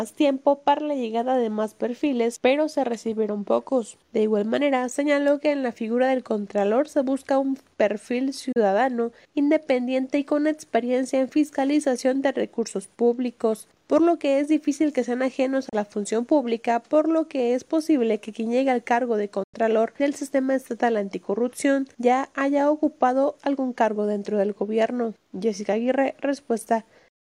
más tiempo para la llegada de más perfiles, pero se recibieron pocos. De igual manera, señaló que en la figura del Contralor se busca un perfil ciudadano, independiente y con experiencia en fiscalización de recursos públicos, por lo que es difícil que sean ajenos la función pública, por lo que es posible que quien llegue al cargo de Contralor del Sistema Estatal Anticorrupción ya haya ocupado algún cargo dentro del gobierno. Jessica Aguirre, respuesta.